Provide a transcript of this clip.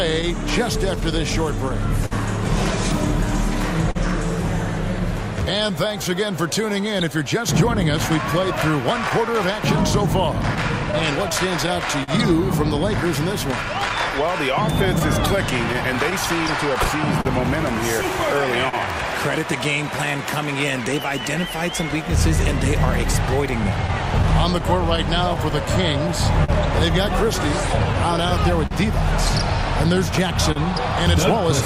just after this short break. And thanks again for tuning in. If you're just joining us, we've played through one quarter of action so far. And what stands out to you from the Lakers in this one? Well, the offense is clicking, and they seem to have seized the momentum here early on. Credit the game plan coming in. They've identified some weaknesses, and they are exploiting them on the court right now for the Kings. They've got Christie out out there with Divac. And there's Jackson, and it's Wallace,